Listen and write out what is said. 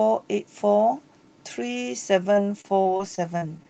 four eight four three seven four seven